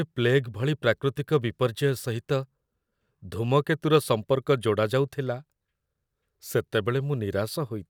Plague ଭଳି ପ୍ରାକୃତିକ ବିପର୍ଯ୍ୟୟ ସହିତ ଧୂମକେତୁର ସମ୍ପର୍କ ଯୋଡ଼ାଯାଉଥିଲା, ସେତେବେଳେ ମୁଁ ନିରାଶ ହୋଇଥିଲି।